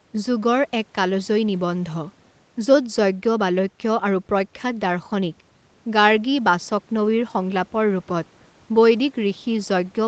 যোগৰ এক কালজয়ী নিবন্ধ য'ত যজ্ঞবালক্য আৰু প্ৰখ্যাত দাৰ্শনিক গাৰ্গী বাচকনৱীৰ সংলাপৰ ৰূপত বৈদিক ঋষি